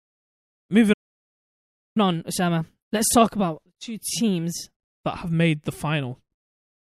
Moving on, Osama, let's talk about two teams that have made the final